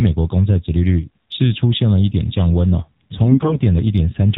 美国公债殖利率是出现了一点降温呢。从高点的一点三九